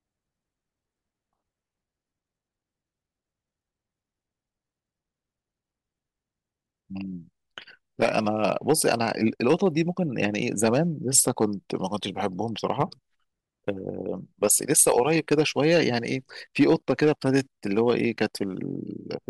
مم. لا انا بصي انا ال- القطط دي ممكن يعني ايه زمان لسه كنت ما كنتش بحبهم بصراحه آه، بس لسه قريب كده شويه يعني ايه في قطه كده ابتدت اللي هو ايه كانت في ال- في